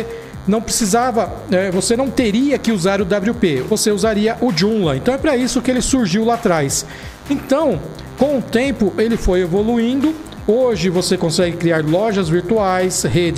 não precisava, é, você não teria que usar o WP, você usaria o Joomla. Então é para isso que ele surgiu lá atrás. Então, com o tempo ele foi evoluindo Hoje você consegue criar lojas virtuais, redes